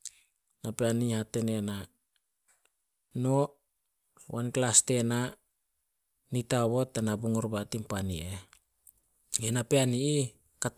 Napean i ih hate ne na, "No wan klas tena, nit aobot tana bung oriba tin pan i eh." Yi napean i ih, kato